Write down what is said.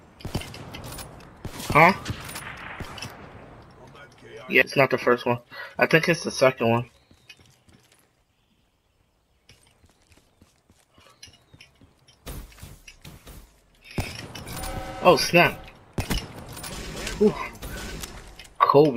Huh? Yeah, it's not the first one. I think it's the second one. Oh snap. Ooh. Kobe.